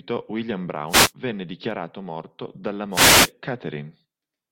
William Browne venne dichiarato morto dalla moglie Catherine.